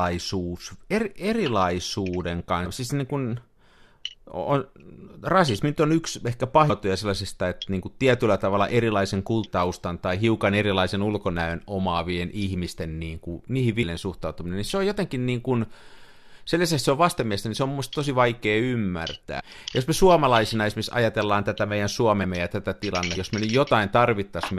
erilaisuus, er, erilaisuuden kanssa siis niin kun, on, rasismi on yksi ehkä pahimpia muotoja sellaisista, että niin kuin tietyllä tavalla erilaisen kulttuuritaustan tai hiukan erilaisen ulkonäön omaavien ihmisten niin kuin, niihin vihamielinen suhtautuminen, niin se on jotenkin niin kuin, sellaisessa se on vastenmielistä, niin se on mun tosi vaikea ymmärtää. Jos me suomalaisina esimerkiksi ajatellaan tätä meidän Suomen niemeä ja tätä tilannetta, jos me nyt jotain tarvittaisiin,